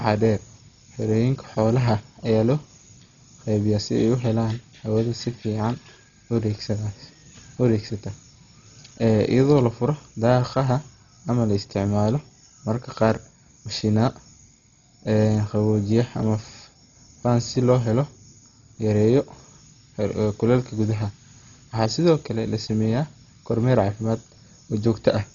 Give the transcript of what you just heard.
ledahay xoogsin fican, mararka qaar, yareeyo kukeekka gudaha.